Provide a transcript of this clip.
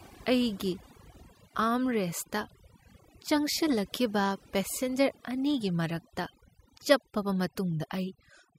ꯑꯩꯒꯤ ꯑꯥꯔꯝꯔꯦꯁꯠꯇ ꯆꯪꯁꯟꯂꯛꯈꯤꯕ ꯄꯦꯁꯦꯟꯖꯔ ꯑꯅꯤꯒꯤ ꯃꯔꯛꯇ ꯆꯞꯄꯕ ꯃꯇꯨꯡꯗ ꯑꯩ